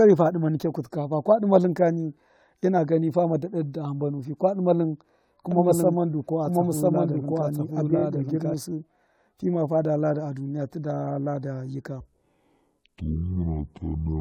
fa dṫma nikya kutu ka fa kwa dṫma tlṫn kani ṫna gani fama dada dṫda a mbanu fa kwa dṫma tlṫn kuma musamma du a tsahu lada tlṫn kani a be doo gir nusṫ fima fada lada a duniya ti da lada yika, to mun mun ta naya